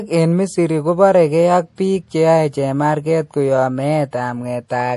en Misri koparekee ak biik cheyae chemarkeet koyaab meetab ng'etaa